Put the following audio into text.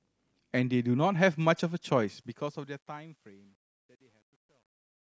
and they do not have much of a choice because of their time frame that they have to sell